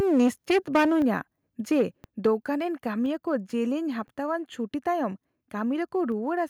ᱱᱤᱥᱪᱤᱛ ᱵᱟᱹᱱᱩᱧᱟ ᱡᱮ ᱫᱳᱠᱟᱱ ᱨᱮᱱ ᱠᱟᱹᱢᱤᱭᱟᱹ ᱠᱚ ᱡᱮᱞᱮᱧ ᱦᱟᱯᱛᱟᱣᱟᱱ ᱪᱷᱩᱴᱤ ᱛᱟᱭᱚᱢ ᱠᱟᱹᱢᱤ ᱨᱮᱠᱚ ᱨᱩᱣᱟᱹᱲᱟ